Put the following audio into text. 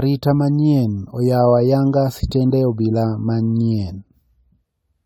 arita mayie oyao ayanga tisende obila manyien